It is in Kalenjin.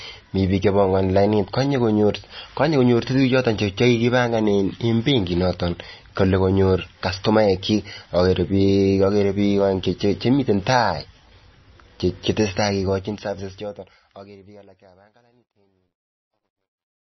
mi bik chebongani lainit ,Kanye konyor